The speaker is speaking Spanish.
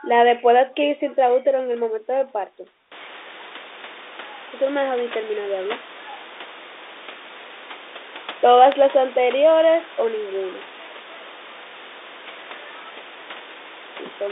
La de puede adquirirse intraútero en el momento del parto. Pero tú no me has dejado ni terminar de hablar. Todas las anteriores o ninguna. Sí, son